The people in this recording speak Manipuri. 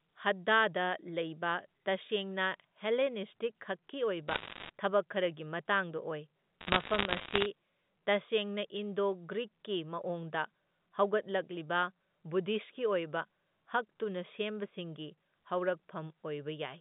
ꯍꯗꯗꯥꯗ ꯂꯩꯕ ꯇꯁꯦꯡꯅ ꯍꯦꯂꯦꯅꯤꯁ꯭ꯇꯤꯛꯈꯛꯀꯤ ꯑꯣꯏꯕ ꯊꯕꯛ ꯈꯔꯒꯤ ꯃꯇꯥꯡꯗ ꯑꯣꯏ, ꯃꯐꯝ ꯑꯁꯤ ꯇꯁꯦꯡꯅ ꯏꯟꯗꯣ ꯒ꯭ꯔꯤꯛꯀꯤ ꯃꯑꯣꯡꯗ ꯍꯧꯒꯠꯂꯛꯂꯤꯕ ꯕꯨꯙꯤꯁꯠꯀꯤ ꯑꯣꯏꯕ ꯍꯛꯇꯨꯅ ꯁꯦꯝꯕꯁꯤꯡꯒꯤ ꯍꯧꯔꯛꯐꯝ ꯑꯣꯏꯕ ꯌꯥꯏ꯫